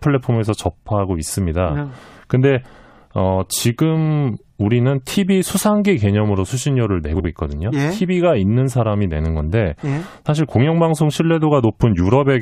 플랫폼에서 접하고 있습니다. 네. 근데 어, 지금 우리는 TV 수상기 개념으로 수신료를 내고 있거든요. 예? TV가 있는 사람이 내는 건데 예? 사실 공영방송 신뢰도가 높은 유럽의